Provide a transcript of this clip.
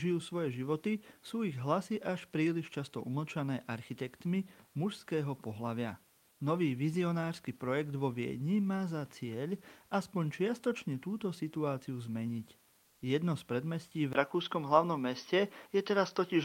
žijú svoje životy, sú ich hlasy až príliš často umlčané architektmi mužského pohlavia. Nový vizionársky projekt vo Viedni má za cieľ aspoň čiastočne túto situáciu zmeniť. Jedno z predmestí v rakúskom hlavnom meste je teraz totiž